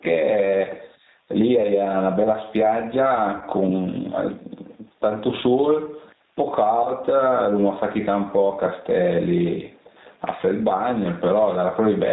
e li i era 'na bela spiagia cun tantu sul, ën po caud, l'uma faticà ën poc a ste li a fe ël bagn, però al era propi